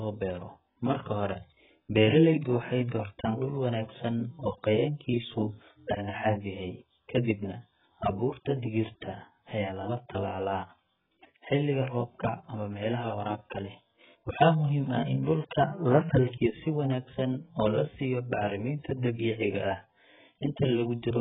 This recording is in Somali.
loo beero. Marka hore, beeraleydu waxay doortaan dhul wanaagsan oo qoyaankiisu dhexdhexaad yahay. Kadibna, abuurka digirta ayaa la tallaalaa xiliga roobka ama meelaha waraabka leh. Waxaa muhiim ah in dhulka la falkiyo si wanaagsan oo la siiyo bacriminta dabiiciga ah. Inta lagu jiro